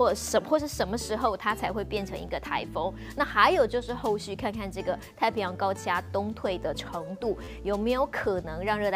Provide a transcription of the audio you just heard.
或者什或是什么时候，它才会变成。一个台风，那还有就是后续看看这个太平洋高气压东退的程度，有没有可能让热带